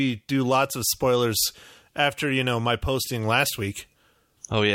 we do lots of spoilers after, you know, my posting last week. Oh, yeah,